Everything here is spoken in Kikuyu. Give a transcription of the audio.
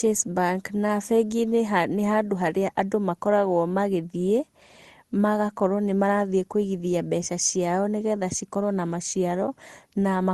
Chase bank, na bengi nĩ handũ harĩa andũ makoragwo magĩthiĩ magakorwo nĩ marathiĩ kũigithia mbeca ciao nĩgetha cikorwo na maciaro na